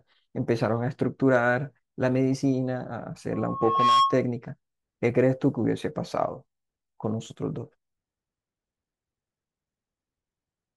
empezaron a estructurar la medicina, a hacerla un poco más técnica. ¿Qué crees tú que hubiese pasado con nosotros dos?